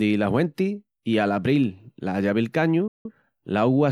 la huenti i al abril la llavi'l cañu, l'augua